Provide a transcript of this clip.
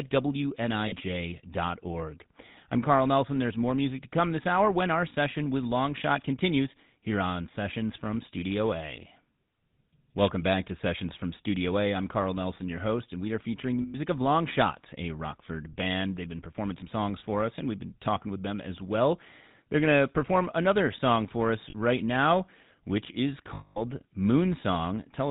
at WNIJ.org. I'm Carl Nelson. There's more music to come this hour when our session with Longshot continues here on Sessions from Studio A. Welcome back to Sessions from Studio A. I'm Carl Nelson, your host, and we are featuring the music of Longshot, a Rockford band. They've been performing some songs for us, and we've been talking with them as well. They're going to perform another song for us right now, which is called Moon Song. Tell